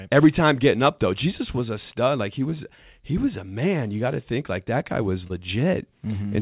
Right. Every time getting up though, Jesus was a stud. Like he was he was a man. You got to think like that guy was legit mm-hmm. in